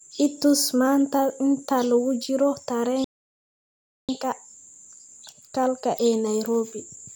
i tus maanta inta lagu jiro tareenka kalka ee nairobi